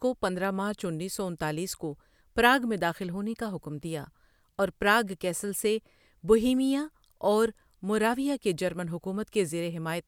کو پندرہ مارچ انیس سو انتالیس کو پراگ میں داخل ہونے کا حکم دیا اور پراگ کیسل سے بوہیمیا اور موراویا کے جرمن حکومت کے زیر حمایت